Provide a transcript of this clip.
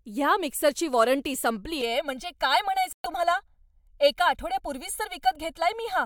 ह्या मिक्सरची वॉरंटी संपलीये म्हणजे काय म्हणायचंय तुम्हाला? एका आठवड्यापूर्वीच तर विकत घेतलाय मी हा!